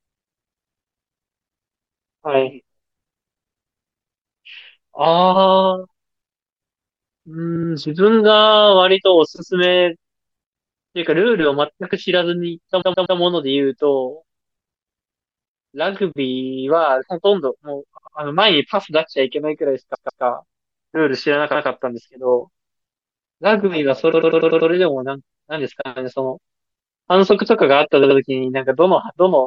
はい。ああ、うん、自分が割とおすすめっていうか、ルールを全く知らずに行ったもので言うと、ラグビーは、ほとんど、もう、あの、前にパス出しちゃいけないくらいしか、ルール知らなかったんですけど、ラグビーはそれでもなん、なんですかね、その、反則とかがあった時に、なんかどの、どの